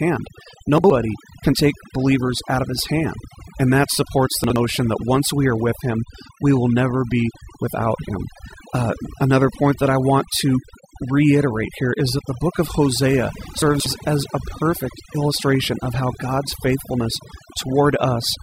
hand. Nobody can take believers out of his hand. And that supports the notion that once we are with him, we will never be without him. Uh, another point that I want to reiterate here is that the book of Hosea serves as a perfect illustration of how God's faithfulness toward us